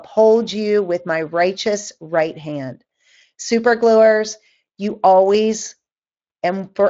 uphold you with my righteous right hand. Super gluers, you always and